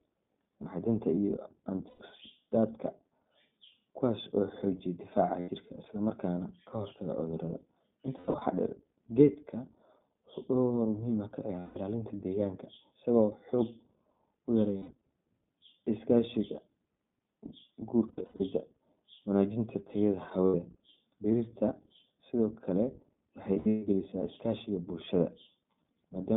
macdanta iyo antioxidantska, kuwaas oo xoojiya difaaca jirka isla markaana ka hortaga cudurrada. Intaa waxaa dheer, geedka wuxuu door muhiim ah ka ciyaaraa ilaalinta deegaanka, isagoo xoog u yareeya nabaadguurka ciidda, wanaajiyana tayada hawada. Beerista sidoo kale waxay dhiirrigelisaa iskaashiga bulshada, maadaama